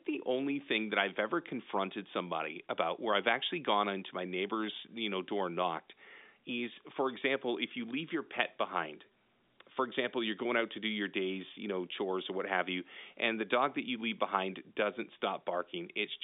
the only thing that I've ever confronted somebody about where I've actually gone into my neighbor's, you know, door knocked is, for example, if you leave your pet behind for example, you're going out to do your day's, you know, chores or what have you, and the dog that you leave behind doesn't stop barking. It's